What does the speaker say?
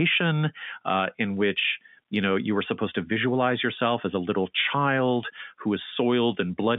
meditation uh, in which you know, you were supposed to visualize yourself as a little child who is soiled and bloodied